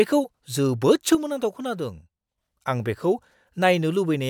बेखौ जोबोद सोमोनांथाव खोनादों! आं बेखौ नायनो लुबैनाया